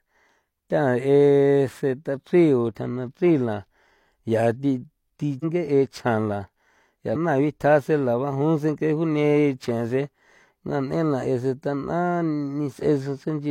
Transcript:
ta ese tachri o tana chri la ya thi thi chingeꞌe chjan la ya lana bitasen la bajun sen ng'e gune chje sen na n'en la ese tana niseꞌe sen nchi